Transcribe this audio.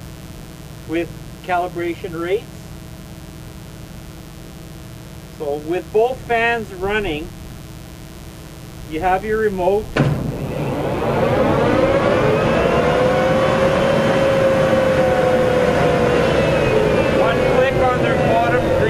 with calibration rates. So with both fans running, you have your remote